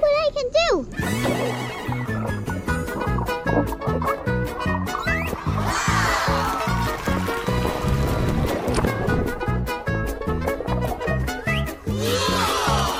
can do.